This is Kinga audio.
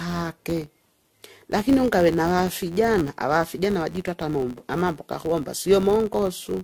masake. Lakini ungave navafijana, avafijana vajitu ata mombo amambo gakuvomba sio mongosu.